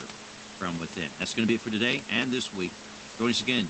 from within. That's going to be it for today and this week. Join us again